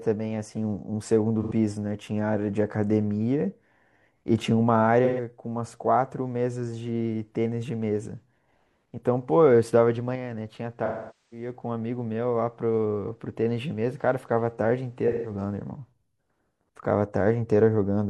também, assim, um, um segundo piso, né? Tinha a área de academia e tinha uma área com umas quatro mesas de tênis de mesa. Então, pô, eu estudava de manhã, né? Tinha tarde com um amigo meu lá pro, pro tênis de mesa, cara, eu ficava a tarde inteira jogando, irmão. Ficava a tarde inteira jogando.